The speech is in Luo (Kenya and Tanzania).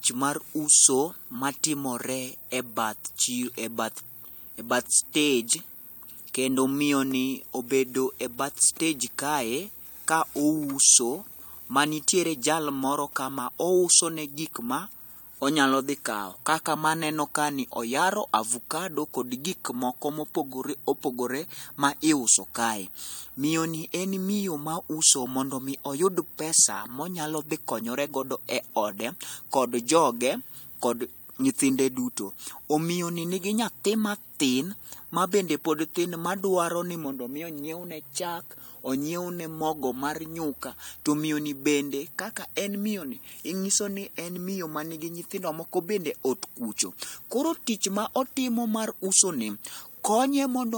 mar uso matimore e bath stej kendo miyoni obedo e bath stej kae ka ouso, manitiere jal moro ka ma ousone gik ma onyalo dhi kawo kaka maneno kani oyaro avukado kod gik moko mopogore opogore ma iuso kae. Miyoni en miyo mauso mondo oyud pesa monyalo dhi konyore godo e ode kod joge kod nyithinde duto, miyoni nigi nyathi mathin mabende pod tin madwaro ni miyo onyiewne chak, onyiewne mogo mar nyuka, to miyoni bende kaka en miyoni, ng'iso ni en miyo manigi nyithindo moko bende ot kucho. Koro tich ma otimo mar usoni, konye mondo